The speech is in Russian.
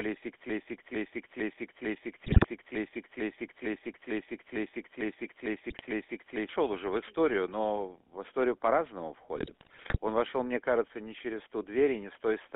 эффективной вошел уже в историю, но в историю по-разному входит. Он вошел, мне кажется, не через ту дверь и не с той